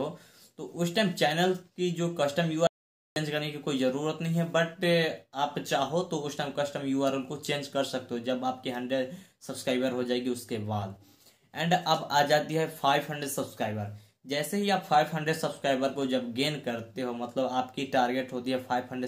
हो तो उस टाइम चैनल की जो कस्टम यू चेंज करने की कोई ज़रूरत नहीं है बट आप चाहो तो उस टाइम कस्टम यू को चेंज कर सकते हो जब आपके हंड्रेड सब्सक्राइबर हो जाएगी उसके बाद एंड अब आ जाती है फाइव हंड्रेड सब्सक्राइबर जैसे ही आप फाइव हंड्रेड सब्सक्राइबर को जब गेन करते हो मतलब आपकी टारगेट होती है फाइव हंड्रेड